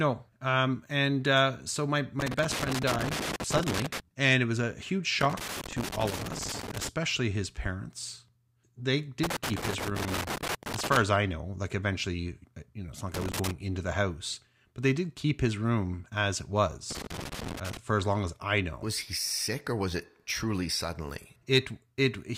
No, um, and uh, so my my best friend died suddenly, and it was a huge shock to all of us, especially his parents. They did keep his room, as far as I know. Like eventually, you know, it's not like I was going into the house, but they did keep his room as it was. Uh, for as long as I know. Was he sick or was it truly suddenly. It it